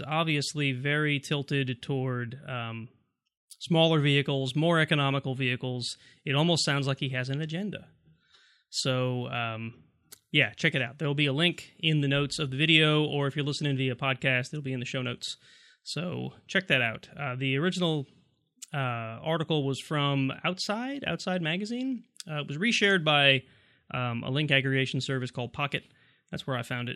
obviously very tilted toward um, smaller vehicles, more economical vehicles. It almost sounds like he has an agenda. So um, yeah, check it out. There'll be a link in the notes of the video, or if you're listening via podcast, it'll be in the show notes. So check that out. Uh, the original uh, article was from Outside, Outside Magazine. Uh, it was reshared by um, a link aggregation service called Pocket. That's where I found it,